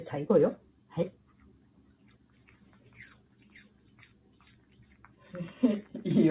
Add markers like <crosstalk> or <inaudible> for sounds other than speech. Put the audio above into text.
最後よはい <laughs> いい